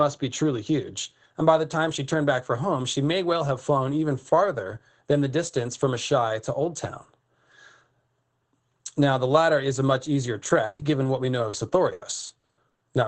must be truly huge, and by the time she turned back for home, she may well have flown even farther than the distance from Asshai to Old Town. Now, the latter is a much easier trek given what we know of Sothoryos. Not